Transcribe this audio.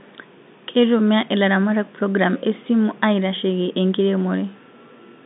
Keitumia ilaramatak program e simu aitashekii enkiremore